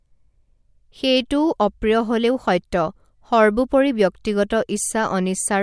সেইটোও অপ্ৰিয় হলেও সত্য সৰ্বোপৰি ব্যক্তিগত ইচ্ছাঅনিচ্ছাৰ